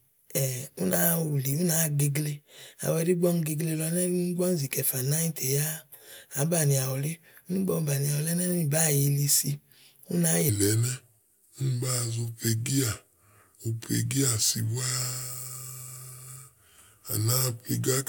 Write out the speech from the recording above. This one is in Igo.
ú nàáa wuli ú nàáa gegle, awu ɛdí ígbɔ uni gegle awu ɛdí ígbɔ úni zì kɛ̀ fà nɛ̀ ányi tè yá, àá banìià wylé ígbɔ ɔwɔ bànià wúlé úni bàáa yì yili si ú náa yìlè ɛnɛ́, úni bàáa zo po igíà, po pegíà si búáá à nàáa po igá